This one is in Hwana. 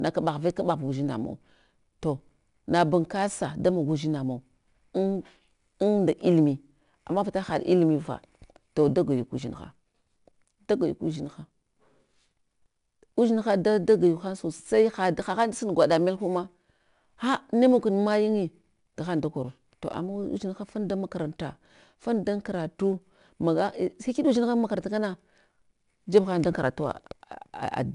na kaɓave kabava udzina mau to nabun kasa damogu dzina mau, un, un nda illimi, ama vita ha illmiyufa to dagwayuk udzinha da gwayuk udzinha, udzinha da dagwayuk han sosai, had hahan dasun gwaɗa melhu ma, ha ne mogukun mayinyi gahan dakoro to ama udzinha fanl dan makaranta, fanl dan karatu, maga a hyahyiɗa udzina makaranta ngana jeb han dan karantuwa a